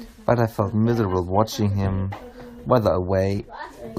But I felt miserable watching him wither away